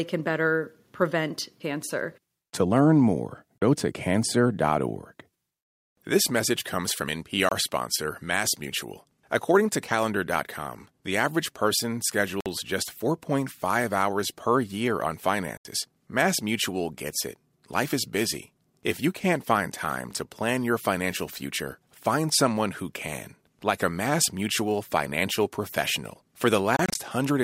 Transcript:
can better prevent cancer. To learn more, go to cancer.org. This message comes from NPR sponsor MassMutual. According to Calendar.com, the average person schedules just 4.5 hours per year on finances. Mass Mutual gets it. Life is busy. If you can't find time to plan your financial future, find someone who can, like a Mass Mutual financial professional. For the last